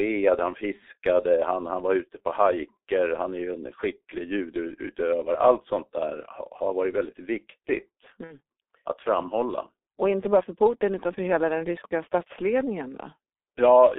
red, han fiskade, han, han var ute på hajker, han är ju en skicklig ljudutövare. Allt sånt där har varit väldigt viktigt mm. att framhålla. Och inte bara för Putin, utan för hela den ryska statsledningen? Va? Ja,